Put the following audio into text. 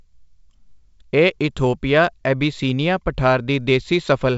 ਇਹ Ethiopia Abyssinia ਪਠਾਰ ਦੀ ਦੇਸੀ ਸਫਲ